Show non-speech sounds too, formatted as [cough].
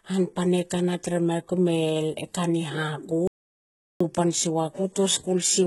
Hanpan e kana tra makum e [hesitation] [unintelligible] kani haku tu pan si waku tu skul si